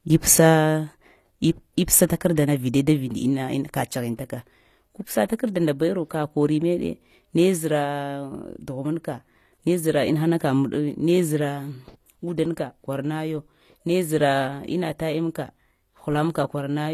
epsa epsa takarda nana vinda da vindina ka tsaghe ka psɗ takar da da baiyro ka kore maiɗe neə zrah ah dughumin ka, ne zra inahananka maɗ, ne zra udan ka kwara nayo, ne zra ina ta imi ka hlan ka kwaranayo